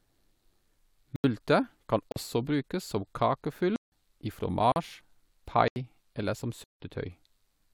Multer kan også brukes som kakefyll, i fromasj, pai eller som syltetøy.